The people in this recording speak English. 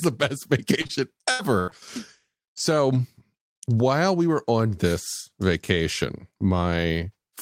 the best vacation ever. So while we were on this vacation, my